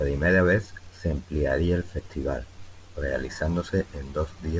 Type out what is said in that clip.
primera vez se ampliaría el festival, realizándose en dos días